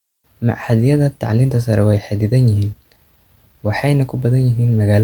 Machadyada tacliinta sare way xadidan yihiin waxayna ku badan yihiin